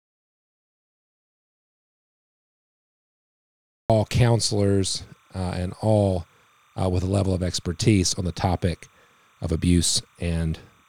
all counselors, uh, and all uh, with a level of expertise on the topic of abuse and